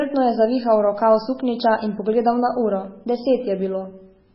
je zavihal rokav suknjiča in pogledal na uro, deset je bilo.